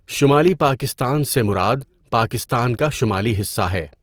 شمالی پاکستان سے مراد پاکستان کا شمالی حصہ ہے۔